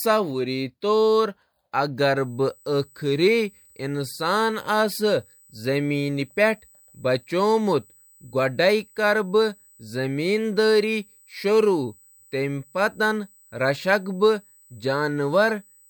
اگر بہٕ آسہا زمینس پیٹھ ٲخری نفر۔ بہٕ کَرٕ تمام جانور